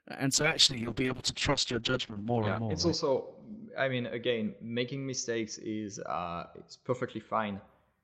Yeah. And so, actually, you'll be able to trust your judgment more yeah. and more. It's right? also, I mean, again, making mistakes is uh, it's perfectly fine.